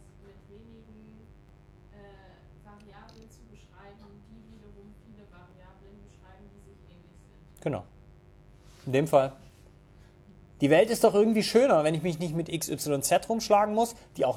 Genau. In dem Fall. Die Welt ist doch irgendwie schöner, wenn ich mich nicht mit XYZ rumschlagen muss, die auch